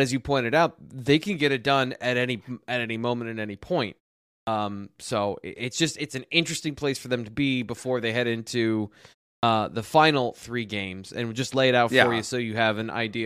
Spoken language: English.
as you pointed out, they can get it done at any at any moment at any point. Um, so it's just it's an interesting place for them to be before they head into uh, the final three games, and just lay it out for yeah. you so you have an idea